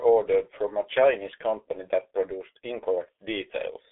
ordered from a Chinese company that produced incorrect details.